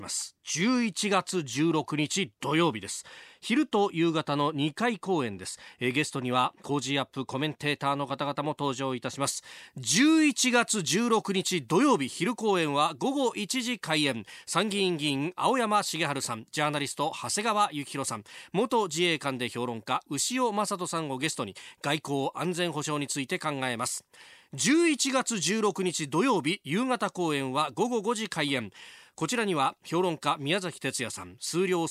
ます。11月16日土曜日です。昼と夕方の2回公演です。えー、ゲストには、コージーアップコメンテーターの方々も登場いたします。11月16日土曜日昼公演は午後1時開演。参議院議員、青山茂春さん、ジャーナリスト、長谷川幸宏さん、元自衛官で評論家、牛尾正人さんをゲストに、外交安全保障について考えます。11月16日土曜日夕方公演は午後5時開演。こちらには評論家宮崎哲也さん数量